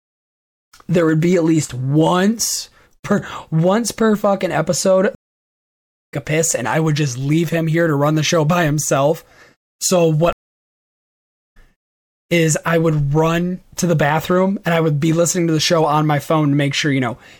there would be at least once per once per fucking episode a piss and I would just leave him here to run the show by himself. So what is I would run to the bathroom and I would be listening to the show on my phone to make sure, you know,